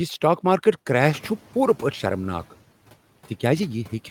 stock market crash چھ پوٗرٕ پٲٹھۍ شرمناک تکیاز یہ ہیٚکہ